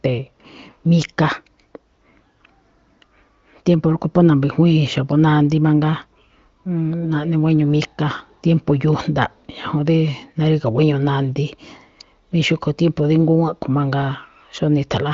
ste̱e̱, mika. Tiempo rúꞌkho̱ phú na̱mbijwíin xa̱bo̱ nandii mangaa, naꞌne gueño mika, tiempo yujnda̱ꞌ ñajuun dí naríga̱ guéño nandii. Mí xúꞌkho̱ tiempo dí ngúwán kho̱ mangaa, xóo ni̱tha̱nꞌlaꞌ